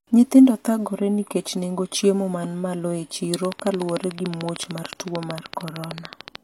nyithindo thagore nikech nengo chiemo man malo e chiro kaluwore gi muoch mar tuo mar korona